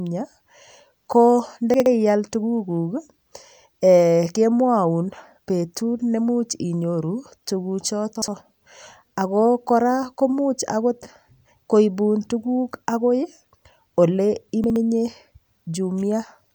jumia ko ndekeial tuguk kemwou betut nemuch inyoru tuguchoto ako kora komuch akot koibun tuguk akoi ole imenye jumia